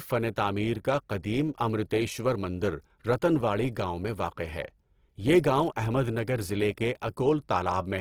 فن تعمیر کا قدیم امروتیشور مندر رتن واڑی گاؤں میں واقع ہے۔ یہ گاؤں احمد نگر ضلع کے اکول تالاب میں